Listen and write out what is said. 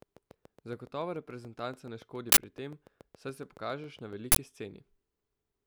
Zagotovo reprezentanca ne škodi pri tem, saj se pokažeš na veliki sceni.